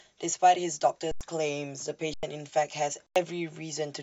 despite his doctor's claims the patient in fact has every reason to